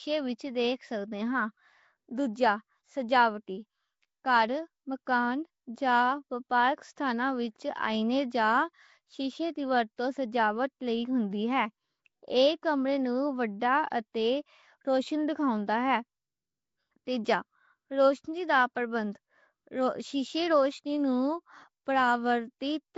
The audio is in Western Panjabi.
وِچ ویکھ سکدے ہاں۔ دوجھا، سجاوٹی، کار، مکان جاں وپارک ستانا وِچ آئینے جاں شیشے دی ورتوں سجاوٹ لئی ہوندی ہے، اک کمرے نوں وڈا اتے روشن ویکھاؤنا ہے۔ تیجا، روشنی دا پرَبندھ، شیشے روشنی نوں پراورتت